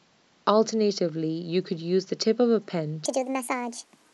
alternatively you can use the tip of A pen to do the massage